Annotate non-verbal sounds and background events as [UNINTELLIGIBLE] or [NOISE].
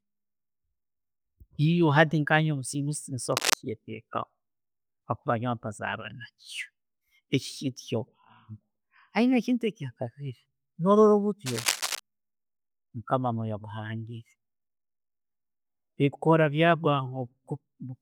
musinguuzi tinsobora kukyeetekaho habwokuba nyoowe nkazarwa naakyo, ekyo kintu kyobuhangwa, [UNINTELLIGIBLE] ekyo kintu